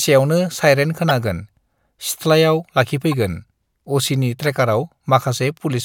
एसेआवनो साइरेन खोनागोन सिथ्लायाव लाखिफैगोन अ सि नि ट्रेकारआव माखासे पुलिस